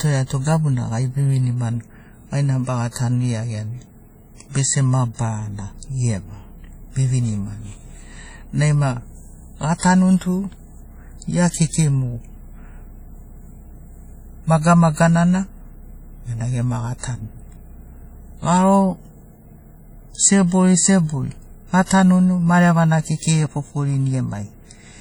toreato gabuna gai biviniman gai na baga tanu iagiani bese mabarana gema biviniman nai ma gatanun tu ia kekei mo maga magana na bena gema gatanun. Garo sebori sebori gatanuni marevana efoforini kekei gemai